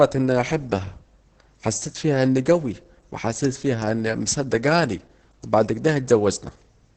اني هحبها، حسيت فيها اني جوي وحسيت فيها انها مسدجاني، وبعد اكده اتزوجنا